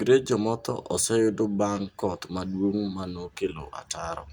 jomotho oseyud bang' koth maduong' ma nokelo ataro.